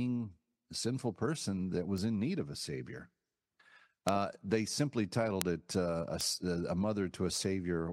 being a sinful person that was in need of a savior. Uh, they simply titled it uh, a, a, Mother to a Savior